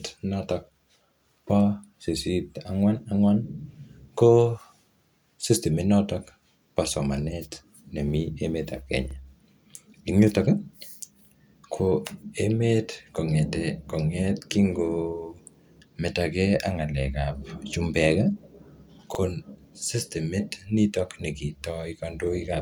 notok pa 8.4.4 ko sistimit notok pa somanet neni emet ap Kenya. Eng' yutok i, Ko emet kong'et kingometage ak ng'alek ap chumbek i, ko sistimit nitok ne kitai kandoik ap